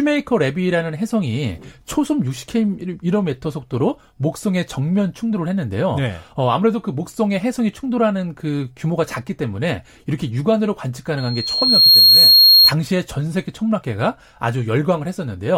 슈메이커 랩이라는 혜성이 초속 60km 속도로 목성에 정면 충돌을 했는데요. 네. 어, 아무래도 그 목성의 혜성이 충돌하는 그 규모가 작기 때문에 이렇게 육안으로 관측 가능한 게 처음이었기 때문에 당시에 전 세계 천문학계가 아주 열광을 했었는데요.